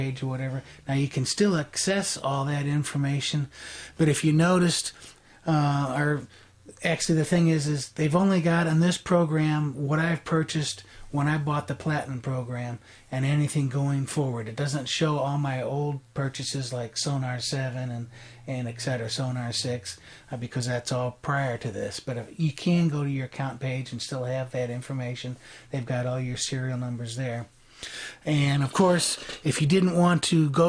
page or whatever. Now you can still access all that information, but if you noticed uh, actually the thing is is they've only got on this program what I've purchased when I bought the platinum program and anything going forward. It doesn't show all my old purchases like Sonar 7 and and etc. Sonar 6 uh, because that's all prior to this. But if, you can go to your account page and still have that information. They've got all your serial numbers there. And of course, if you didn't want to go